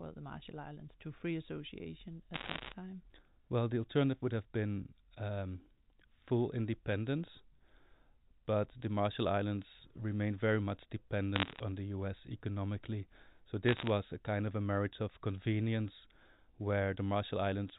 for the Marshall Islands to free association at that time? Well, the alternative would have been um, full independence, but the Marshall Islands remained very much dependent on the US economically. So this was a kind of a marriage of convenience where the Marshall Islands